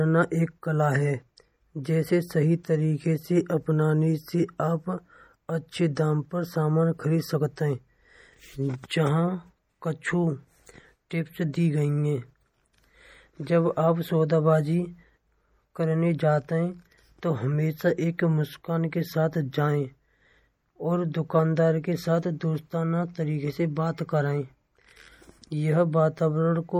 करना एक कला है जैसे सही तरीके से अपनाने से आप अच्छे दाम पर सामान खरीद सकते हैं। यहाँ कुछ टिप्स दे गइ हैं जब आप सौदा बाजी करने जाते हैं तो हमेशा एक मुस्कान के साथ जाएँ और दुकानदार के साथ दोस्ताना तरीके से बात करें। यहाँ वातावरण को